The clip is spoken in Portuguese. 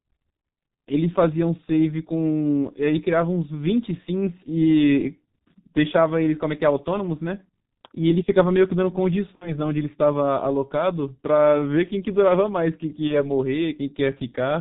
ele fazia um save com. e aí criava uns 20 sims e deixava eles, como é que é, autônomos, né? E ele ficava meio que dando condições né, onde ele estava alocado pra ver quem que durava mais, quem que morrer, quem que ia ficar.